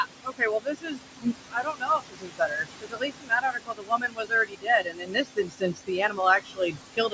Okay. Well, this is, mm, I don't know if this is better because at least in that article, the woman was already dead. And in this instance, the animal actually killed